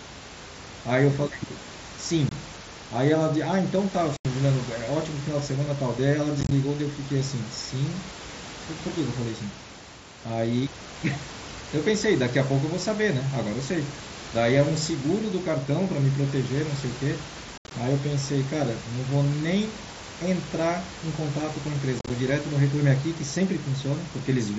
Aí eu falei, sim. Aí ela disse, ah, então tá, senhor Juliano, é ótimo final de semana, tal. Daí ela desligou, daí eu fiquei assim, sim. Por, por que que eu falei sim? Aí eu pensei, daqui a pouco eu vou saber, né? Agora eu sei. Daí é um seguro do cartão para me proteger, não sei o quê. Aí eu pensei, cara, não vou nem entrar em contato com a empresa, vou direto no Reclame Aqui, que sempre funciona, porque eles